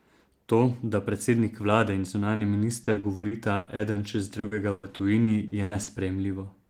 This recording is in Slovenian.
To, da predsednik vlade in zunanji minister govorita eden čez drugega v tujini, je nesprejemljivo!